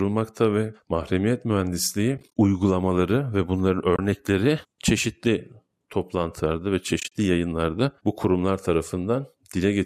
durulmakta ve mahremiyet mühendisliği uygulamaları ve bunların örnekleri çeşitli toplantılarda ve çeşitli yayınlarda bu kurumlar tarafından dile